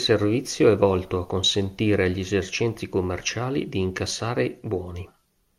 servizio è volto a consentire agli esercenti commerciali di incassare i buoni